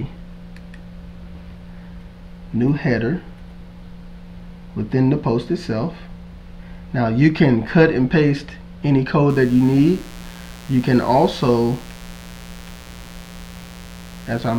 new header within the post itself now you can cut and paste any code that you need you can also as I'm